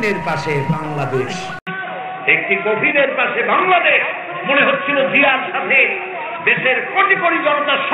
পাশে বাংলাদেশ একটি কফিনের পাশে বাংলাদেশ মনে হচ্ছিল জিয়ার সাথে দেশের কোটি কোটি জনতা